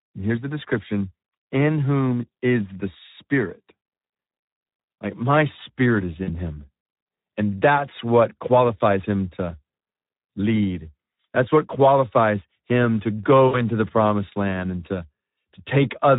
here's the description, in whom is the Spirit. Like my Spirit is in him. And that's what qualifies him to lead. That's what qualifies him to go into the promised land and to, to take